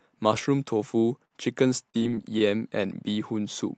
Mushroom Tofu Chicken Steamed Yam and Bee Hoon Soup